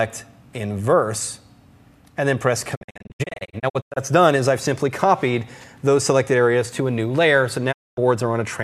inverse and then press command J. Now what that's done is I've simply copied those selected areas to a new layer. So now boards are on a